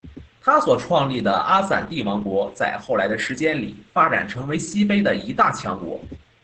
他所创立的阿散蒂王国在后来的时间里发展成为西非的一大强国。